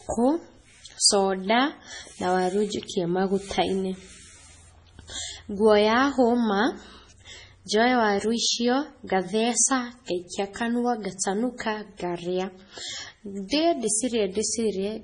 ngũkũ, coNda, na waru njikie maguta-inĩ, ngwoya hũma, njoye waru icio, ngatheca, ngaikia kanua, katanuka, ngarĩa, ndĩe, ndĩcirĩe, ndĩcirĩe,